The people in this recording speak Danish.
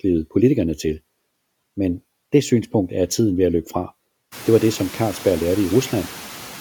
politikerne til. Men det synspunkt er tiden ved at løbe fra. Det var det, som Carlsberg lærte i Rusland,